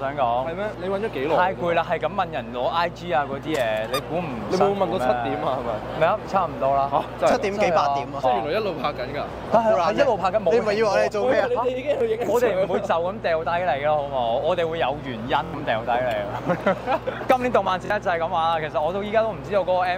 想講，係咩？你揾咗幾耐？太攰啦，係咁問人攞 I G 啊嗰啲嘢，你估唔？你冇問過七點啊？咪咪啊？差唔多啦，七點幾八點啊？即係原來一路拍緊㗎，係係一路拍緊。你咪以要我哋做咩啊？你已經去影，我哋唔會就咁掉低你咯，好唔好？我哋會有原因咁掉低你。今年動漫節就係咁玩啦。其實我到依家都唔知道嗰個 M